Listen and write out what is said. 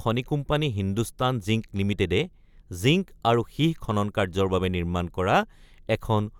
খনি company Hindustan zinc লিমিটেডে zinc আৰু সীহ খনন কাৰ্য্যৰ বাবে নিৰ্মাণ কৰা এখন